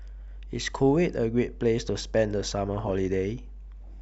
IS Kuwait A Great Place to spend The Summer Holiday